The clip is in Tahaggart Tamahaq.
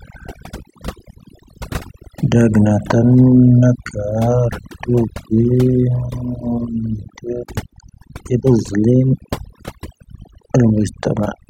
ⴷⴰⴳⵏⴰ ⵜⴰⵏ ⵏⴰⴽⴰⵔ. ⴰⴷoⴱⴻⵏⴻ. ⴰⴷⵉⵍ ⵣⴰⵍⴻⵏⴻ. ⴰⵍ-ⵎⵓⵉⵙⵜⴰⵎⴰ.